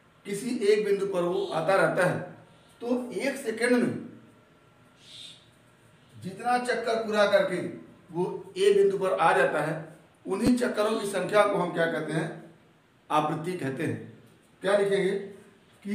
किसी एक बिंदु पर वो आता रहता है तो एक सेकंड में जितना चक्कर पूरा करके वो ए बिंदु पर आ जाता है उन्हीं चक्करों की संख्या को हम क्या कहते हैं आवृत्ति कहते हैं क्या लिखेंगे कि